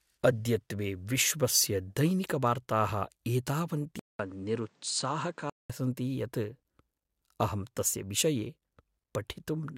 अद्यत्वे विश्वस्य दैनिकवार्ताः एतावन्त्यः निरुत्साहकाः सन्ति यत् अहम् तस्य विषये पठितुं न